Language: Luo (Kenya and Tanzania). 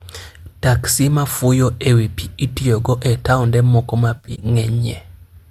Taxis ma fuyo e wi pi itiyogo e taonde moko ma pi ng'enyie.